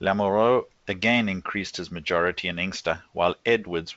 Lamoureux again increased his majority in Inkster, while Edwards